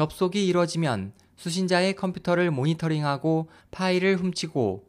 접속이 이뤄지면 수신자의 컴퓨터를 모니터링하고 파일을 훔치고